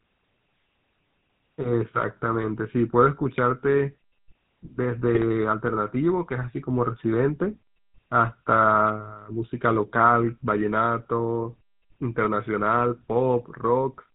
Exactamente, sí, puedo escucharte desde alternativo, que es así como residente, hasta música local, vallenato, internacional, pop, rock,